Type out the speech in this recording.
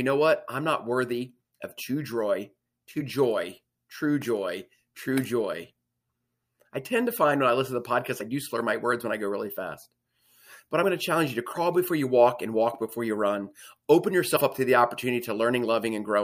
know what, I'm not worthy of true joy, true joy, true joy, true joy. I tend to find when I listen to the podcast, I do slur my words when I go really fast. But I'm going to challenge you to crawl before you walk and walk before you run. Open yourself up to the opportunity to learning, loving, and